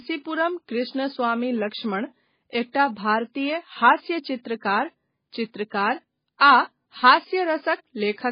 रसीपुरम कृष्णस्वामी लक्ष्मण एकटा भारतीय हास्यचित्रकार, चित्रकार आ हास्यरसक लेखक